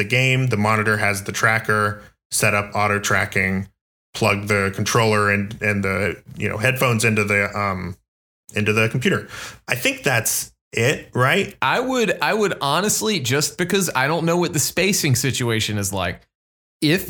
the game, the monitor has the tracker, set up auto tracking plug the controller and and the you know headphones into the um into the computer. I think that's it, right? I would I would honestly just because I don't know what the spacing situation is like. If